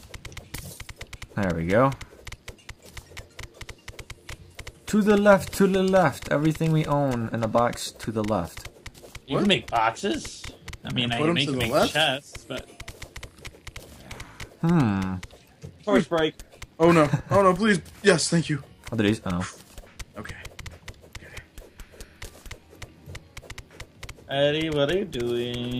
There we go. To the left, to the left. Everything we own in the box to the left. You what? can make boxes. I mean, I, can make, make chests, but... Hmm. First break. Oh no. Oh no, please. Yes, thank you. Oh, there is. Oh no. Okay. Eddie, what are you doing?